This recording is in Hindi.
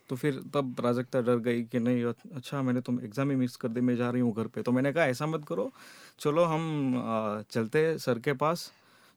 तो फिर तब प्राजक्ता डर गई कि नहीं अच्छा मैंने तुम एग्ज़ाम ही मिस कर दी मैं जा रही हूँ घर पे तो मैंने कहा ऐसा मत करो चलो हम चलते सर के पास